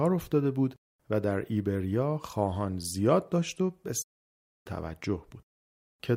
افتاده بود و در ایبریا خواهان زیاد داشت و بسیار توجه بود.